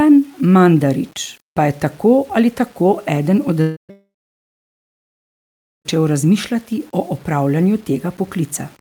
Mandarić pa je tako ali tako eden od začel razmišljati o opravljanju tega poklica.